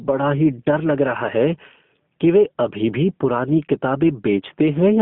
बड़ा ही डर लग रहा है कि वे अभी भी पुरानी किताबें बेचते हैं या